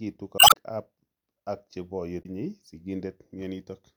ak chebo yotinye sigindet mionitok